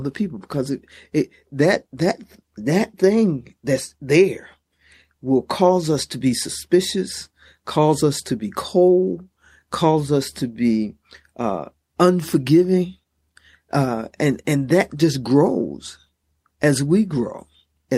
other people because it, it that that that thing that's there will cause us to be suspicious cause us to be cold cause us to be uh, unforgiving uh, and and that just grows as we grow,